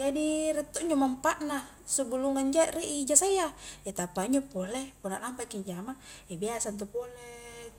jadi riek to injo manfaat na sebelung riek ijaza iya, tappa injo pole, punna lampaki anjama, biasa intu pole